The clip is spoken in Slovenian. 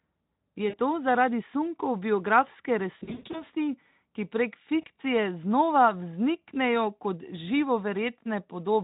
Je to zaradi sunkov biografske resničnosti, ki prek fikcije znova vzniknejo kot živo verjetne podobe?